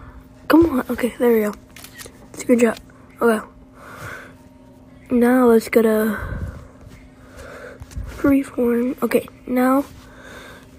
Come on, okay, there we go. It's a good job. Okay. Now let's go to freeform. Okay, now